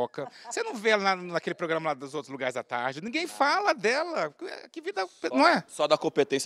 Você não vê ela naquele programa lá dos outros lugares da tarde. Ninguém fala dela. Que vida. Só, não é? Só da competência